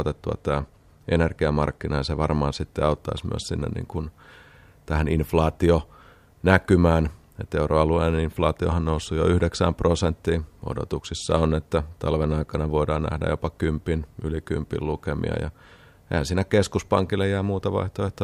vakautettua tämä energiamarkkina ja se varmaan sitten auttaisi myös sinne niin kuin tähän inflaatio näkymään. Että euroalueen inflaatiohan noussut jo 9 prosenttia. Odotuksissa on, että talven aikana voidaan nähdä jopa kympin, yli kympin lukemia. Ja eihän siinä keskuspankille jää muuta vaihtoehtoa